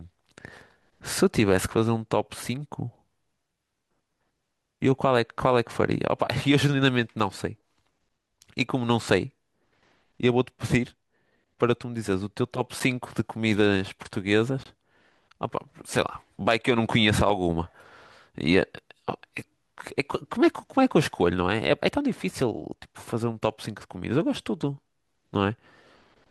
Se eu tivesse que fazer um top 5, eu qual é, que- qual é que faria? Opa, eu genuinamente não sei. E como não sei, eu vou-te pedir para tu me dizeres o teu top 5 de comidas portuguesas. Opa, sei lá, vai que eu não conheço alguma. E, eh, oh, é- é co- como é, que- como é que eu escolho, não é? É, é tão difícil, tipo, fazer um top 5 de comidas. Eu gosto de tudo, não é?